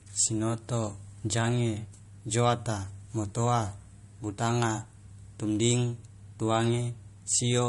sinoto jange joata motoa butanga tumding tuange sio